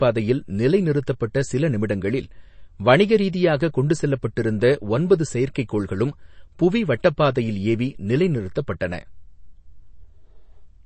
சுற்றுப்பாதையில் நிலைநிறுத்தப்பட்ட சில நிமிடங்களில் வணிகரீதியாக கொண்டு செல்லப்பட்டிருந்த ஒன்பது செயற்கைக் கோள்களும் புவி வட்டப்பாதையில் ஏவி நிலைநிறுத்தப்பட்டன.